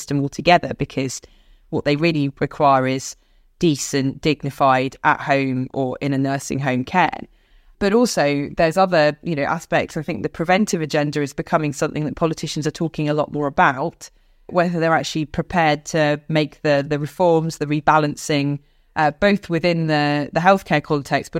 system altogether, because what they really require is decent, dignified at home or in a nursing home care. But also, there's other you know aspects. I think the preventive agenda is becoming something that politicians are talking a lot more about, whether they're actually prepared to make the the reforms, the rebalancing, uh, both within the the healthcare context, but